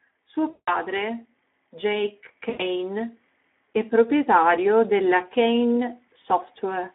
Suo padre, Jake Kane, è proprietario della Kane Software.